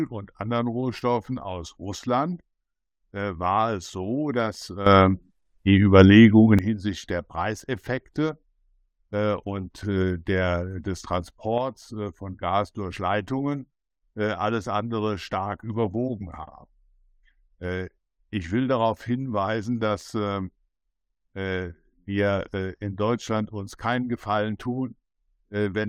und anderen Rohstoffen aus Russland äh, war es so, dass äh, die Überlegungen hinsichtlich der Preiseffekte äh, und äh, der, des Transports äh, von Gas durch Leitungen alles andere stark überwogen haben. ich will darauf hinweisen, dass ähm, wir in Deutschland uns keinen Gefallen tun, äh, wenn